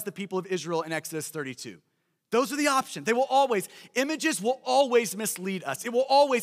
the people of Israel in Exodus 32. Those are the options. They will always, images will always mislead us, it will always